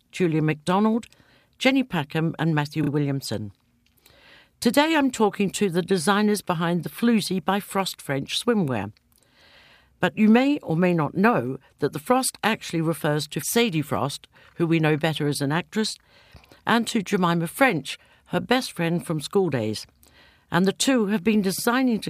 Julien Macdonald, Jenny Packham, and Matthew Williamson. Today I'm talking to the designers behind the Floozie by Frost French swimwear. But you may or may not know that the Frost actually refers to Sadie Frost, who we know better as an actress, and to Jemima French, her best friend from school days. And the two have been designing